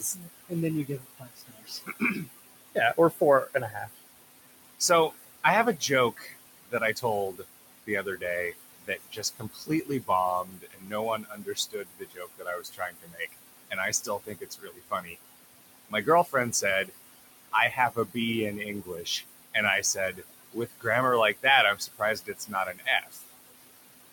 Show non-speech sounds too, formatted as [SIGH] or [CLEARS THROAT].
is. Eh, and then you give it five stars. [CLEARS THROAT] yeah, or four and a half. So I have a joke that I told the other day that just completely bombed and no one understood the joke that I was trying to make. And I still think it's really funny. My girlfriend said, I have a B in English. And I said, with grammar like that, I'm surprised it's not an F.